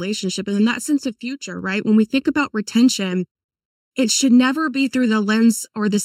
relationship and then that sense of future, right? When we think about retention, it should never be through the lens or this